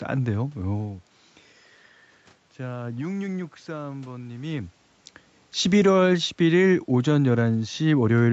싼데요. 오. 어. 자, 6663번 님이 11월 11일 오전 11시 월요일